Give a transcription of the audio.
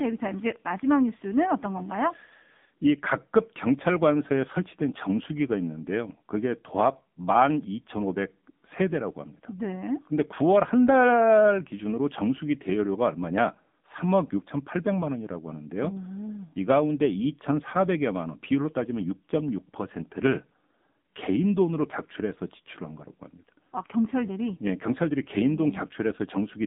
제이비타임즈 마지막 뉴스는 어떤 건가요? 이 각급 경찰관서에 설치된 정수기가 있는데요. 그게 도합 12,500 세대라고 합니다. 네. 근데 9월 한 달 기준으로 정수기 대여료가 얼마냐? 3억 6,800만 원이라고 하는데요. 오. 이 가운데 2,400여만 원, 비율로 따지면 6.6%를 개인 돈으로 격출해서 지출한 거라고 합니다. 아, 경찰들이? 예, 경찰들이 개인 돈 격출해서 정수기